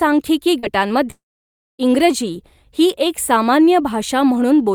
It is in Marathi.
जनसांख्यिकी गटांमध्ये, इंग्रजी ही एक सामान्य भाषा म्हणून